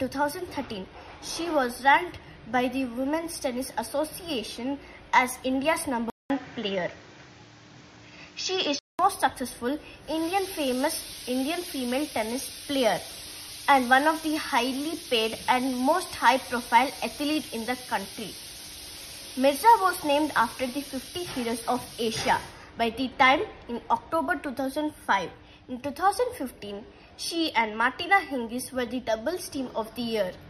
2013, she was ranked by the Women's Tennis Association as India's number one player. She is most successful Indian famous Indian female tennis player and one of the highly paid and most high profile athlete in the country. Mirza was named after the 50 heroes of Asia by the time in October 2005. In 2015, she and Martina Hingis were the doubles team of the year